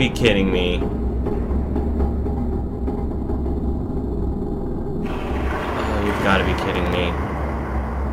be kidding me. Oh, you've got to be kidding me.